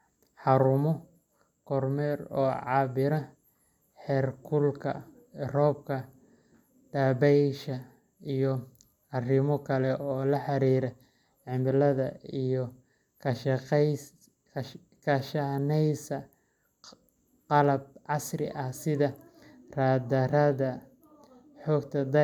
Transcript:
xarumo kormeer oo cabbira heerkulka, roobka, dabaysha, iyo arrimo kale oo la xiriira cimilada, iyadoo kaashaneysa qalab casri ah sida raadaarada, xogta